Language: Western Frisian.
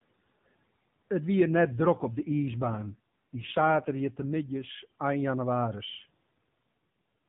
It wie net drok op de iisbaan, dy saterdeitemiddeis ein jannewaris.